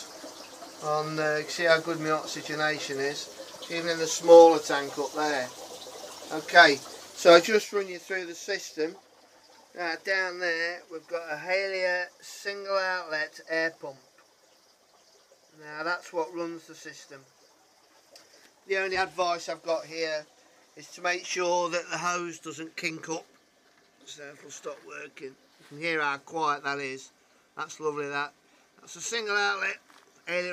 on, uh, see how good my oxygenation is, even in the smaller tank up there. Okay, so I'll just run you through the system. Now down there we've got a Hailea single outlet air pump. Now that's what runs the system. The only advice I've got here is to make sure that the hose doesn't kink up so it'll stop working. You can hear how quiet that is. That's lovely that. That's a single outlet Hailea